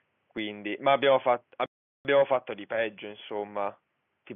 Quindi, ma abbiamo fat- abbiamo fatto di peggio, insomma. Tipo